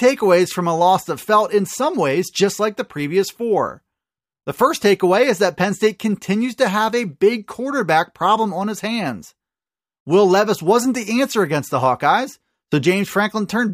takeaways from a loss that felt in some ways just like the previous four. The first takeaway is that Penn State continues to have a big quarterback problem on his hands. Will Levis wasn't the answer against the Hawkeyes, so James Franklin turned